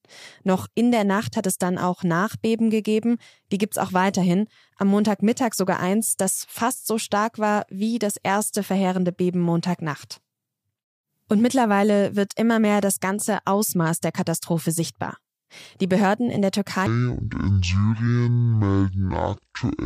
Noch in der Nacht hat es dann auch Nachbeben gegeben, die gibt es auch weiterhin, am Montagmittag sogar eins, das fast so stark war wie das erste verheerende Beben Montagnacht. Und mittlerweile wird immer mehr das ganze Ausmaß der Katastrophe sichtbar. Die Behörden in der Türkei und in Syrien melden aktuell